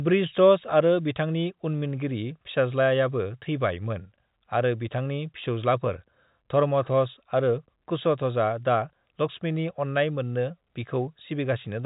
वृषध्वज आरो बिथांनि उनमोनगिरि-फिसाज्लायाबो थैबाय मोन आरो बिथांनि फिसौज्लाफोर धर्मध्वज आरो कुशध्वजआ दा लक्ष्मीनि अननाय मोननो बिखौ सिबिगासिनि